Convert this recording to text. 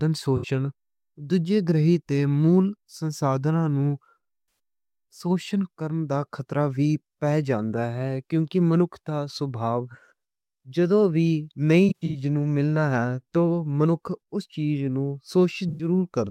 شوشن دوجے گرہ تے مول سنسادناں نوں شوشن کرن دا خطرہ وی پے جاندا اے۔ کیونکہ منکھ دا سبھاؤ جدوں وی کِسے چیز نوں ملیا اے، تاں منکھ اوہ چیز نوں شوشن ضرور کر